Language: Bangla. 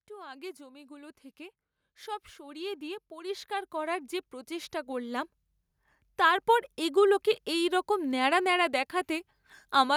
একটু আগে জমিগুলো থেকে সব সরিয়ে দিয়ে পরিষ্কার করার যে প্রচেষ্টা করলাম, তারপর এগুলোকে এইরকম নেড়া নেড়া দেখাতে আমার